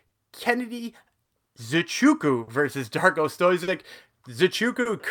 Kennedy Nzechukwu versus Darko Stosic. Nzechukwu